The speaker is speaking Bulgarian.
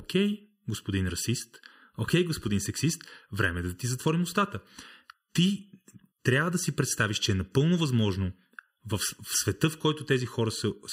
окей, господин расист, окей, господин сексист, време е да ти затворим устата. Ти трябва да си представиш, че е напълно възможно в, в света, в който тези хора се,